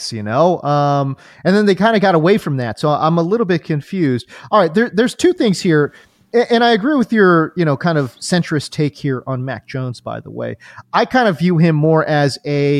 you know. Um, and then they kind of got away from that, so I'm a little bit confused. All right, there, there's two things here, and I agree with your you know kind of centrist take here on Mac Jones. By the way, I kind of view him more as a